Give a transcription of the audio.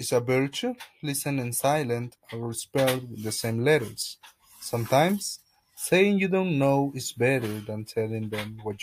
is a virtue. Listen and silent are spelled with the same letters. Sometimes saying you don't know is better than telling them what